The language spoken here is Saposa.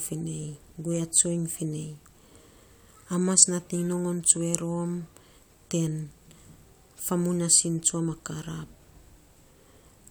tsoiny guei a tsoiny finei anyi mas nongon tsue rom ten famuing asing tsuam a karap,